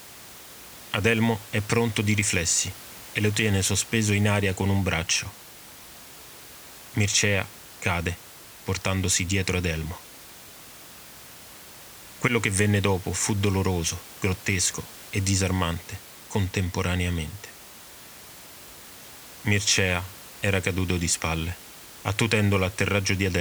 Adelmo è pronto di riflessi e lo tiene sospeso in aria con un braccio. Mircea cade, portandosi dietro Adelmo. Quello che venne dopo fu doloroso, grottesco e disarmante contemporaneamente. Mircea era caduto di spalle, attutendo l'atterraggio di